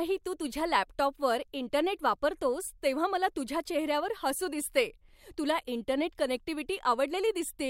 तू तुझ्या लॅपटॉपवर इंटरनेट वापरतोस तेव्हा मला तुझ्या चेहऱ्यावर हसू दिसते. तुला इंटरनेट कनेक्टिव्हिटी आवडलेली दिसतेय!